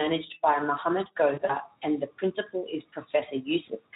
managed by Mohamed Goga and the principal is Prof. Yusuf